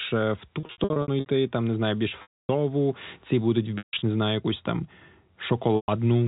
більше в ту сторону йти, там не знаю, більш фруктову, ці будуть в більш не знаю, якусь там шоколадну